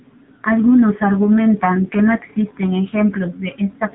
Algunas argumentan que no existen ejemplos de esta